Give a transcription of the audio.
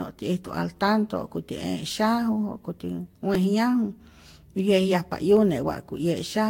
waktyä ijtu al tanto, ja'kutyä 'e'syaju, wa'kutyä wejyaju y wyejyajpa 'yune wa'ku 'ye'syaju